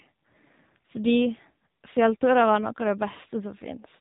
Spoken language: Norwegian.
Fordi fjellturer var noe av det beste som finnes.